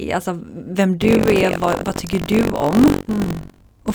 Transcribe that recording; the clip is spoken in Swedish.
alltså vem du är, vad, vad tycker du om? Mm. Och